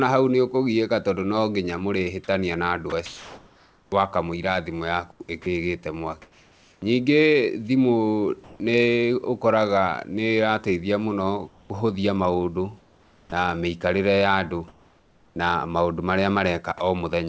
hau nĩ ũkũgiĩka tondũ no nginya mũrĩhĩtania na andũ acio wakamũira thimũ yaku ĩkĩgĩte mwaki. Ningĩ thimũ nĩ ũkoraga nĩ ĩrateithia mũno kũhũthia maũndũ na mĩikarĩre ya andũ na maũndũ marĩa mareka o mũthenya